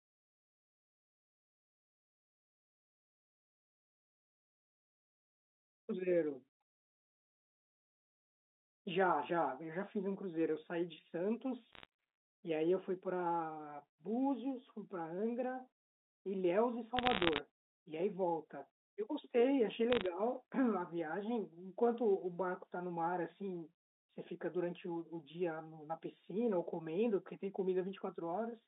Cruzeiro. Já, já, eu já fiz um cruzeiro. Eu saí de Santos e aí eu fui para Búzios, fui para Angra. Ilhéus e Salvador. E aí volta. Eu gostei, achei legal a viagem. Enquanto o barco tá no mar, assim, você fica durante o, o dia no- na piscina ou comendo, porque tem comida 24 horas.